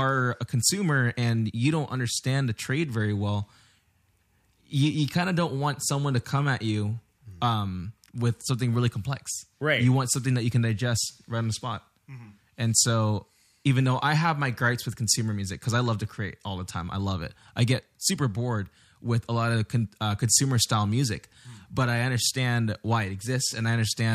are a consumer and you don't understand the trade very well you, you kind of don't want someone to come at you mm. um, with something really complex right you want something that you can digest right on the spot mm-hmm. and so even though i have my gripes with consumer music because i love to create all the time i love it i get super bored with a lot of con- uh, consumer style music mm-hmm but I understand why it exists and I understand